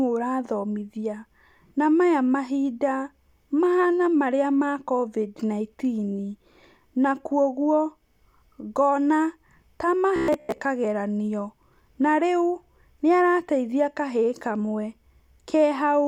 ũrathomithia, na maya mahinda mahana maríĩ ma Covid-nineteen na kwa ũguo, ngona, ta amahete kageranio, na rĩu, nĩarateithia kahĩĩ kamwe, kehau,